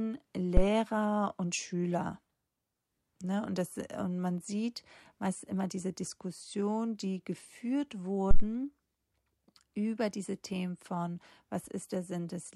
Lehrer und Schüler. Ne, und, das, und man sieht meist immer diese Diskussion, die geführt wurden über diese Themen von, was ist der Sinn des